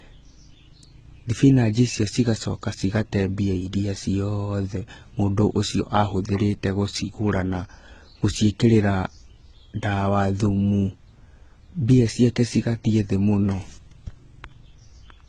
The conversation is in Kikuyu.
Thibinanji icio cigacoka cigate mbia iria ciothe mũndũ ũcio ahũthĩrĩte gũcigũra na gũciĩkĩrĩra ndawa, thumu, mbia ciake cigathiĩ thĩ mũno.